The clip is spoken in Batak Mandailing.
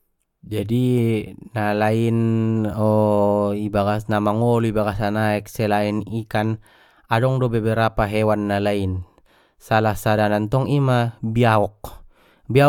Jadi na lain i bagas na mangolu ibagasan aek selain ikan adong do beberapa hewan na lain salah sada ntong ima biawok, biawok